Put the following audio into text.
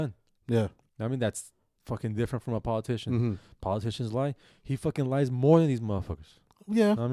Yeah. You know what I mean, that's fucking different from a politician. hmm Politicians lie. He fucking lies more than these motherfuckers. You Yeah. know what I